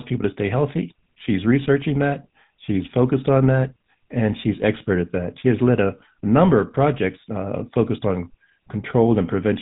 people to stay healthy. She's researching that. She's focused on that, and she's expert at that. She has led a, a number of projects uh, focused on control and prevention